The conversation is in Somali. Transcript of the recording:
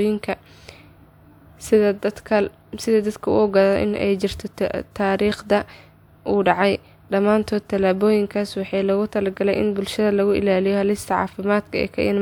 si dadka u ogaadaan waxa ku jira iyo taariikhda uu dhacay. Dhammaan talaabooyinkaas waxaa loogu talagalay in bulshada laga ilaaliyo halista caafimaad ee ka imaan